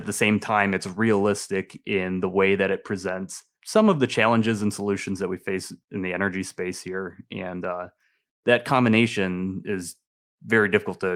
at the same time, it's realistic in the way that it presents some of the challenges and solutions that we face in the energy space here. And uh, that combination is very difficult to